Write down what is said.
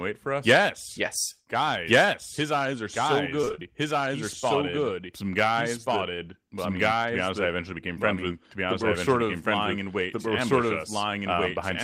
wait for us? Yes. Yes, guys, his eyes are so good. He spotted some guys that, well, I mean, to be honest, I eventually became friends with that were sort of lying in wait to ambush us uh, behind